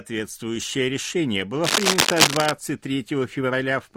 Соответствующее решение было принято 23 февраля в